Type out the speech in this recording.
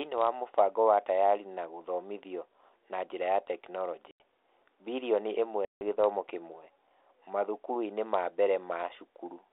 Thĩinĩ wa mũbango wa Tayari na gũthomithio na njĩra ya tekinoronjĩ (mbilioni ĩmwe gĩthomo kĩmwe) mathukuru-inĩ ma mbere ma cukuru.